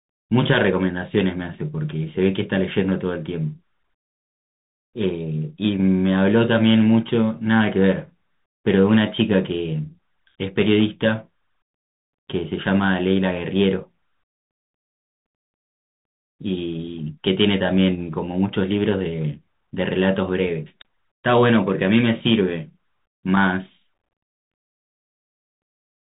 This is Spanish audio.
muchas recomendaciones me hace porque se ve que está leyendo todo el tiempo. Eh, y me habló también mucho, nada que ver, pero de una chica que es periodista, que se llama Leila Guerriero y que tiene también como muchos libros de, de relatos breves. Está bueno porque a mí me sirve más,